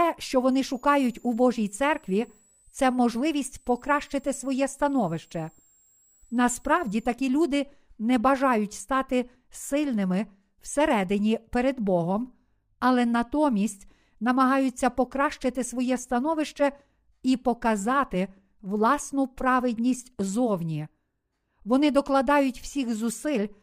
що вони шукають у Божій церкві, це можливість покращити своє становище. Насправді такі люди не бажають стати сильними всередині перед Богом, але натомість намагаються покращити своє становище і показати власну праведність зовні. Вони докладають всіх зусиль,